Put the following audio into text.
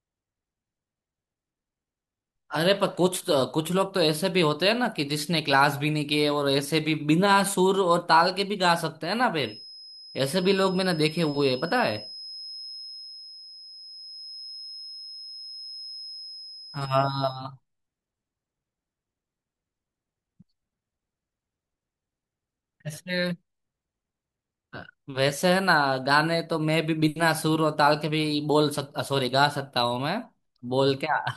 अरे पर कुछ तो, कुछ लोग तो ऐसे भी होते हैं ना कि जिसने क्लास भी नहीं किए और ऐसे भी बिना सुर और ताल के भी गा सकते हैं ना फिर ऐसे भी लोग मैंने देखे हुए हैं पता है हाँ ऐसे वैसे है ना गाने तो मैं भी बिना सुर और ताल के भी बोल सकता सॉरी गा सकता हूँ मैं बोल क्या